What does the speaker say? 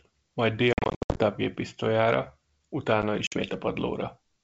majd Diamant Oktáv géppisztolyára, utána ismét a padlóra.